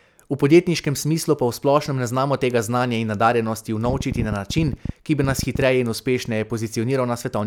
V podjetniškem smislu pa v splošnem ne znamo tega znanja in nadarjenosti unovčiti na način, ki bi nas hitreje in uspešneje pozicioniral na svetovni